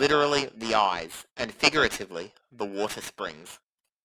literally "the eyes" and figuratively "the water springs".